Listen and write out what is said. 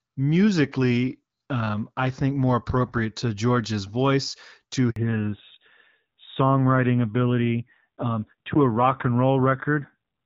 musically, um, I think more appropriate to George's voice, to his songwriting ability, um, to a rock and roll record,